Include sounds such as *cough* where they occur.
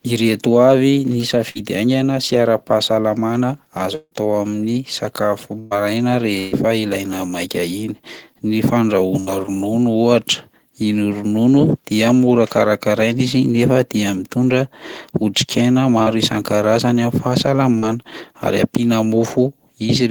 Ireto avy *noise* ny safidy haingana sy ara-pahasalamana azo atao amin'ny sakafo maraina rehefa ilaina maika iny: ny fandrahoana ronono ohatra, iny ronono dia mora karakaraina izy nefa dia mitondra otrikaina maro isan-karazany amin'ny fahasalamana ary ampiana mofo izy